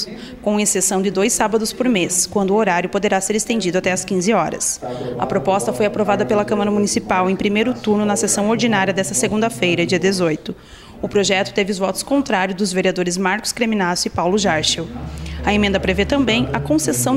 com exceção de dois sábados por mês, quando o horário poderá ser estendido até às 15 horas. A proposta foi aprovada pela Câmara Municipal em primeiro turno na sessão ordinária desta segunda-feira, dia 18. O projeto teve os votos contrários dos vereadores Marcos Creminasso e Paulo Jarchel. A emenda prevê também a concessão